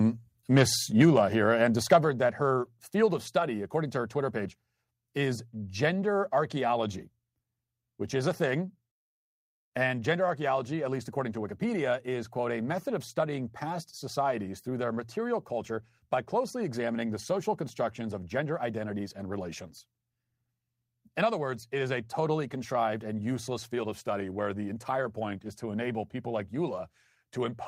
Miss Eula here and discovered that her field of study, according to her Twitter page, is gender archaeology, which is a thing. And gender archaeology, at least according to Wikipedia, is, quote, a method of studying past societies through their material culture by closely examining the social constructions of gender identities and relations. In other words, it is a totally contrived and useless field of study where the entire point is to enable people like Eula to